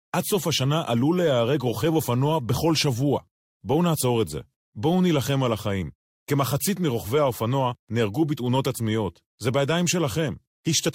עד סוף השנה עלול להיהרג רוכב אופנוע בכל שבוע. בואו נעצור את זה. בואו נילחם על החיים. כמחצית מרוכבי האופנוע נהרגו בתאונות עצמיות. זה בידיים שלכם. השתתפו